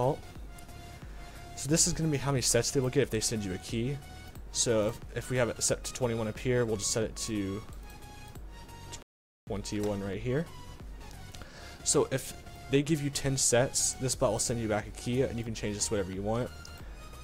So this is going to be how many sets they will get if they send you a key. So if, if we have it set to 21 up here, we'll just set it to 21 right here. So if they give you 10 sets, this bot will send you back a key and you can change this whatever you want.